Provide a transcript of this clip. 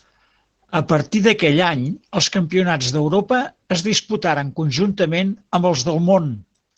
A partir d'aquell any els campionats d'Europa es disputaren conjuntament amb els del món.